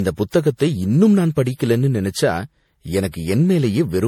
இந்த புத்தகத்தை இன்னும் நான் படிக்கலனு நெனச்சா எனக்கு என் மேலேயே